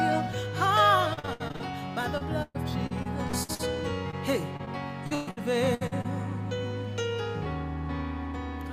Ah, by the blood of Jesus, hey, you prevail.